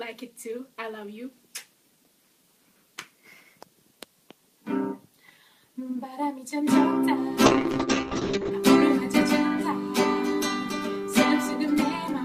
like it too. I love you.